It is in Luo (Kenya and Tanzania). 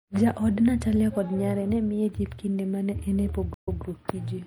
Jaod Natalya kod nyare ne miye jip kinde ma ne en e pogruok gi ji.